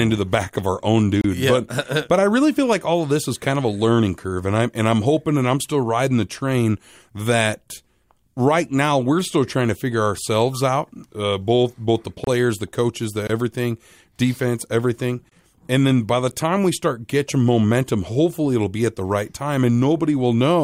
into the back of our own dude. Yeah. But but I really feel like all of this is kind of a learning curve, and I'm and I'm hoping and I'm still riding the train that right now we're still trying to figure ourselves out, uh, both both the players, the coaches, the everything, defense, everything. And then by the time we start getting momentum, hopefully it'll be at the right time, and nobody will know